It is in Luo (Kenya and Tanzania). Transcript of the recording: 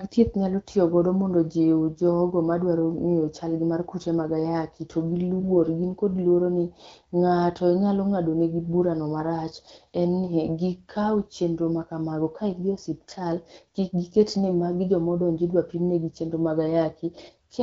thieth nyalo tiyo godo mondo ojiw jogo madwa ng'eyo chal gimar kute mag ayaki to giluor, gin kod luoro ni ng'ato nyalo ng'ado nego burano marach. En ni gikaw chenro makamago ka gidhi osiptal, kik giketi ni magi joma odonjo idwa pim negi chenro mag ayaki. Ka